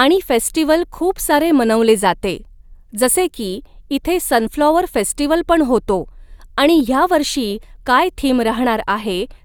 आणि फेस्टिव्हल खूप सारे मनवले जाते, जसे की इथे सनफ्लॉवर फेस्टिव्हल पण होतो आणि ह्यावर्षी काय थीम राहणार आहे